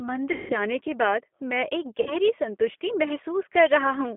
मंदिर जाने के बाद मैं एक गहरी संतुष्टि महसूस कर रहा हूं।